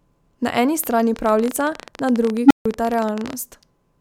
Na eni strani pravljica, na drugi kruta realnost.